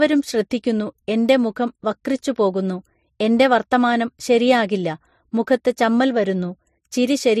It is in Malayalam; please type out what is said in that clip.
ശ്രദ്ധിക്കുന്നു എൻറെ മുഖം വക്രിച്ചുപോകുന്നു എൻറെ വർത്തമാനം ശരിയാകില്ല മുഖത്ത് ചമ്മൽ വരുന്നു ചിരി